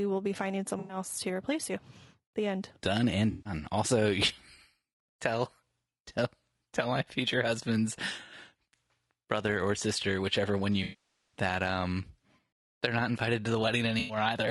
will be finding someone else to replace you. The end. Done and done. Also, tell tell tell my future husband's brother or sister, whichever one you that um they're not invited to the wedding anymore either.